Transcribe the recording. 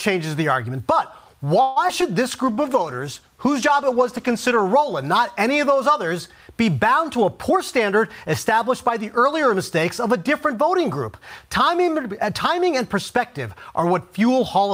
changes the argument. But why should this group of voters, whose job it was to consider Rolen, not any of those others, be bound to a poor standard established by the earlier mistakes of a different voting group. Timing, uh, timing and perspective are what fuel Hall